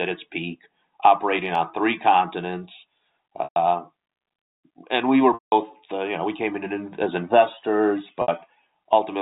at its peak, operating on three continents. Uh, and we were both, uh, you know, we came in in as investors, but ultimately